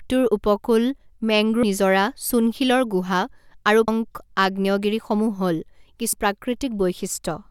দ্বীপটোৰ উপকূল, মেংগ্ৰোভ নিজৰা, চূণশিলৰ গুহা আৰু পংক আগ্নেয়গিৰিসমূহ হ'ল কিছুমান প্ৰাকৃতিক বৈশিষ্ট্য।